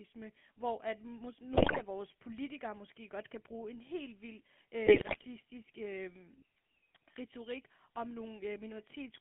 racisme, hvor at nogle af vores politikere måske godt kan bruge en helt vild øh, racistisk... Øh, retorik om nogle øh, minoritetsgrupper,